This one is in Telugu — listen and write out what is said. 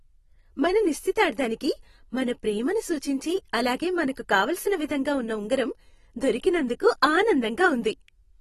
మన నిశ్చితార్థానికి మన ప్రేమను సూచించే అలాగే మనకు కావలసిన విధంగా ఉన్న ఉంగరం దొరికినందుకు ఆనందంగా ఉంది.